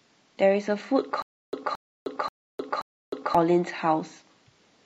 there is a food court Oline's house